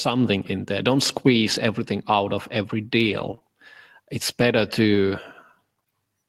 something in there, don't squeeze everything out of every deal. It's better to